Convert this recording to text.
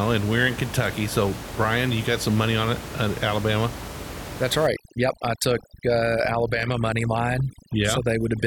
and we're in Kentucky. So Brian, you got some money on it, uh, Alabama. That's right. Yep, I took uh, Alabama money line. Yeah. So they would have